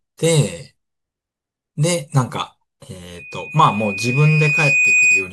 て、で、なんか、えっと、まあもう自分で帰ってくるよう